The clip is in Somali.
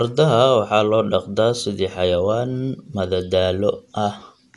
Fardaha waxaa loo dhaqdaa sidii xayawaan madadaalo ah.